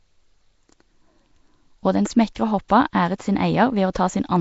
Og den smekre hoppa æret sin eier ved å ta sin